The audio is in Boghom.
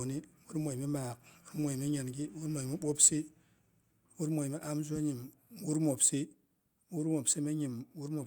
dauni, wur mwoi mi maak, wur mwoi mi nyangi, wur mwoi mi bwoopsi, wur mwoi mi amsonyim, wur mwobsi, wur mwobsi mi nyim, wur mwobsi